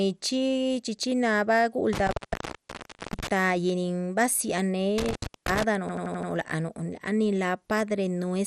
nichxí chxí chxí náhabah. táhayi nin badziáhan néhe shtádanuh lac nuh, láhan nin láha padre